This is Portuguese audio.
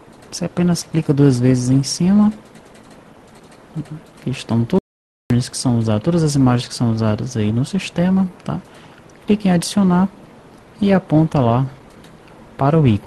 Você apenas clica duas vezes em cima. Aqui estão todos ícones que são usados, todas as imagens que são usadas aí no sistema, tá? Clique em adicionar e aponta lá para o ícone,